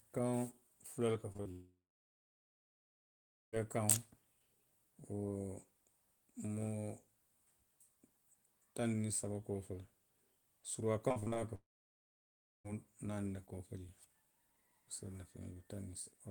kaŋ fula le ka fo kaŋ wo mo taw niŋ saba ka wo fo le, suruwaa kaŋo fanaw ka moo naani le ka wo fo jee.